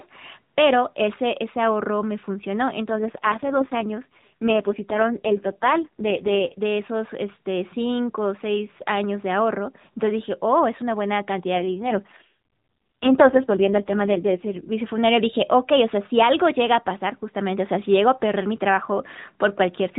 pero ese ese ahorro me funcionó, entonces hace dos años me depositaron el total de, de, de esos este, cinco o seis años de ahorro. Entonces dije, oh, es una buena cantidad de dinero. Entonces, volviendo al tema del, del servicio funerario, dije, ok, o sea, si algo llega a pasar, justamente, o sea, si llego a perder mi trabajo por cualquier